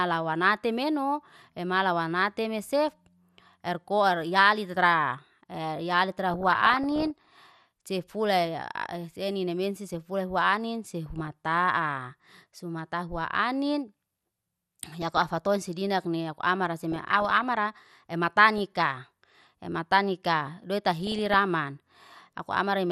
wana temenoo, emala wanate mesef, er koar yali tetra. E yali tra hua anin, sefulay arr senine mense fula hua anin, se sef mata'a. Suma tahuwa anin yak afwatoi se dinak ni aku amara seme au amara emartanika. Emartanika doita hilira aman, aku amara